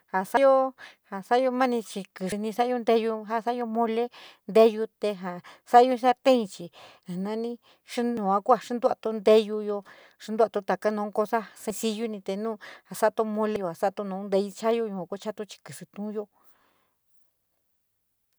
Ja sa´ayo maní chí kísí ni sa´ayo teuyo ja sa´ayo mole inteyu te jaas sa´ayo jí sartén chí ja naní yua kua dúvorte nteyuyo, tieron takadua cosa sencilla te nu ja sato moleí sato na neteí sa´ayo, chaato chi kísí tuu yo.